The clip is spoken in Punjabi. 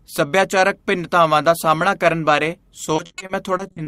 ਸੱਭਿਆਚਾਰਕ ਭਿੰਨਤਾਵਾਂ ਦਾ ਸਾਹਮਣਾ ਕਰਨ ਬਾਰੇ ਸੋਚ ਕੇ ਮੈਂ ਥੋੜ੍ਹਾ